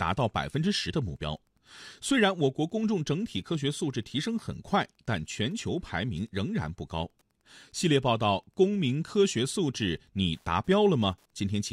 达到百分之十的目标。虽然我国公众整体科学素质提升很快，但全球排名仍然不高。系列报道：公民科学素质，你达标了吗？今天请